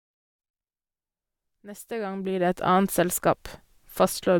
Neste gang blir det et annet selskap, fastslår